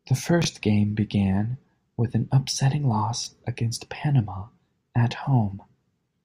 The first game began with an upsetting loss against Panama at home.